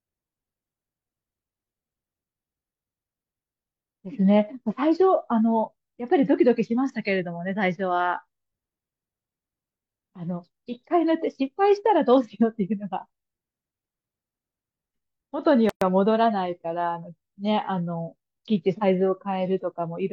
ですね。最初、あの、やっぱりドキドキしましたけれどもね、最初は。あの、一回塗って失敗したらどうしようっていうのが、元には戻らないから、あのね、あの、切ってサイズを変えるとかも、色